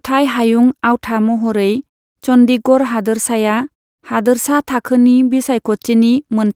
जुथाइ हायुं आवथा महरै चन्डीगढ़ हादोरसाया हादोरसा थाखोनि बिसायख'थिनि